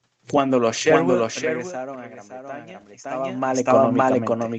Cuando los Sherwood regresaron a Gran Bretaña, estaban mal económicamente.